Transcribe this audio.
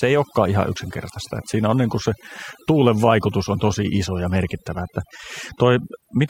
se ei olekaan ihan yksinkertaista. Et siinä on niin kuin se tuulen vaikutus on tosi iso ja merkittävä. Että toi